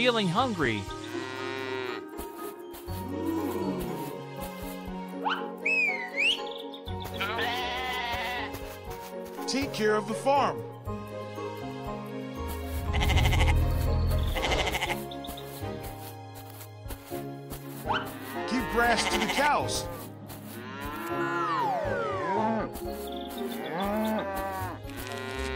feeling hungry. Take care of the farm. Give grass to the cows.